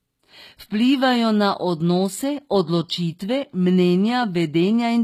Vplivajo na odnose, odločitve, mnenja, vedenje in